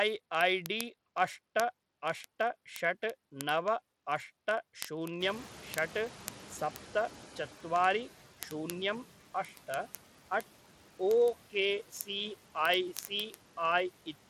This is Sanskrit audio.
अष्ट अष्ट षट् नव अष्ट शून्यं षट् सप्त चत्वारि शून्यम् अष्ट at O K C I C I